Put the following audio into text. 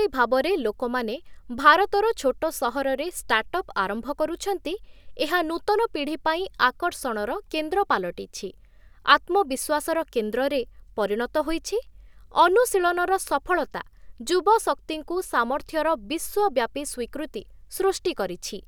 ଭାବରେ ଲୋକମାନେ ଭାରତର ଛୋଟ ସହରରେ ଷ୍ଟାର୍ଟଅପ୍‌ ଆରମ୍ଭ କରୁଛନ୍ତି, ଏହା ନୂତନ ପିଢ଼ି ପାଇଁ ଆକର୍ଷଣର କେନ୍ଦ୍ର ପାଲଟିଛି, ଆତ୍ମବିଶ୍ୱାସର କେନ୍ଦ୍ରରେ ପରିଣତ ହୋଇଛି, ଅନୁଶୀଳନର ସଫଳତା ଯୁବଶକ୍ତିଙ୍କୁ ସାମର୍ଥ୍ୟର ବିଶ୍ୱବ୍ୟାପୀ ସ୍ୱୀକୃତି ସୃଷ୍ଟି କରିଛି